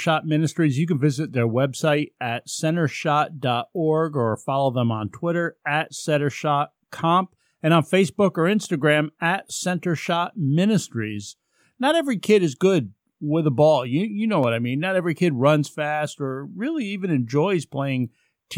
Shot Ministries. You can visit their website at centershot.org or follow them on Twitter at centershotcomp and on Facebook or Instagram at centershot ministries. Not every kid is good with a ball. You you know what I mean. Not every kid runs fast or really even enjoys playing